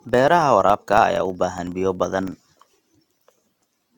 Beeraha waraabka ayaa u baahan biyo badan.